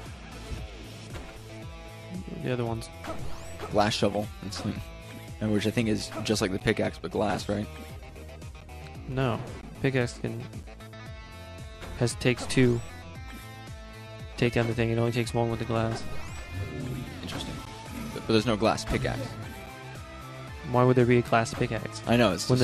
The other ones. Glass shovel. and which I think is just like the pickaxe, but glass, right? No. Pickaxe can. Has takes two take down the thing. It only takes one with the glass. Interesting. But, but there's no glass pickaxe. Why would there be a glass pickaxe? I know. It's when the